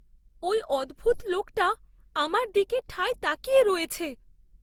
ওই অদ্ভুত লোকটা আমার দিকে ঠায় তাকিয়ে রয়েছে।